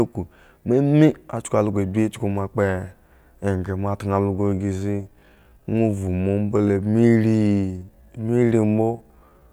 aku me me a chuku algo agbi a chuku moa kpe eghre a chuku moa dna algo ghre si dwo vhu moa mbo le brim rii mbmi rii mbo